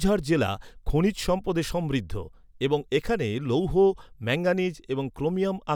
জেলা খনিজ সম্পদে সমৃদ্ধ এবং এখানে লৌহ, ম্যাঙ্গানিজ এবং ক্রোমিয়াম